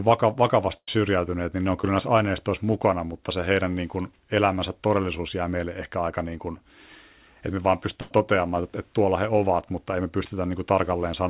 kuin vakavasti syrjäytyneet, niin ne on kyllä näissä aineistoissa mukana, mutta se heidän niin kuin elämänsä todellisuus jää meille ehkä aika niin kuin, että me vaan pystytään toteamaan, että, että tuolla he ovat, mutta ei me pystytä niin kuin tarkalleen